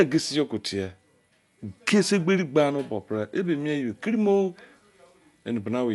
gesi yoo kee tiee gesi eberi banou operei ene benawei